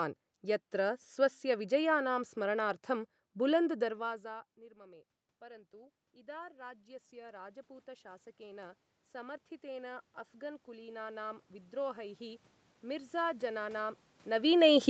यत्र स्वस्य विजयानां स्मरणार्थं बुलन्द् दरवाज़ा निर्ममे, परन्तु इदार् राज्यस्य राजपूतशासकेन समर्थितेन अऴ्घन् कुलीनानां विद्रोहैः, मिर्ज़ा जनानां नवीनैः